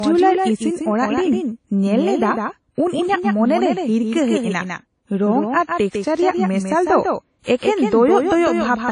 Modular ᱤᱥᱤᱱ ᱚᱲᱟᱜ ᱞᱤᱧ ᱧᱮᱞ ᱞᱮᱫᱟ ᱩᱱ ᱤᱧᱟᱹᱜ ᱢᱚᱱᱮᱨᱮ ᱦᱤᱨᱠᱟᱹ ᱦᱮᱡ ᱮᱱᱟ ᱾ ᱨᱚᱝ ᱟᱨ ᱴᱮᱠᱪᱟᱨ ᱨᱮᱭᱟᱜ ᱢᱮᱥᱟᱞ ᱫᱚ ᱮᱠᱷᱮᱱ ᱫᱚᱭᱚᱜ ᱫᱚᱭᱚᱜ ᱵᱷᱟᱵ